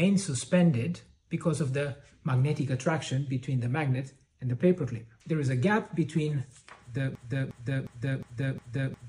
suspended because of the magnetic attraction between the magnet and the paperclip. There is a gap between the